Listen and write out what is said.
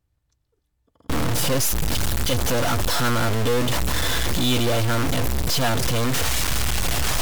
"Først etter at han er død, gir jeg han et kjærtegn."